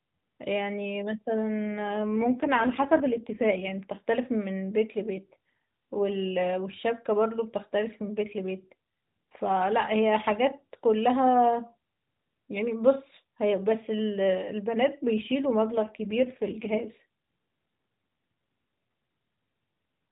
يعني مثلا ممكن على حسب الاتفاق يعني بتختلف من بيت لبيت وال... والشبكة برضو بتختلف من بيت لبيت فلا هي حاجات كلها يعني بص هي بس ال- البنات بيشيلوا مبلغ كبير في الجهاز